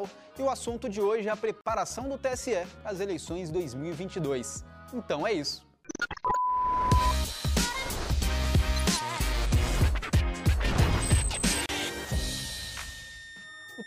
e o assunto de hoje é a preparação do TSE às eleições 2022. Então é isso.